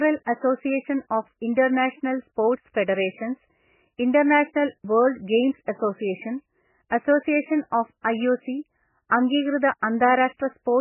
association of international sports federations, international world games association, association of IOC അംഗീകൃത അന്താരാഷ്ട്ര sports